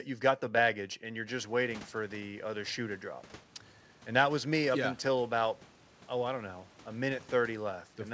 you've got the baggage and you're just waiting for the other shoe to drop. And that was me up yeah. until about oh, I don't know, a minute 30 left. The and